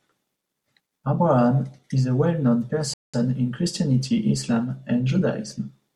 Abraham is a well known person in Christianity, Islam and Judaism.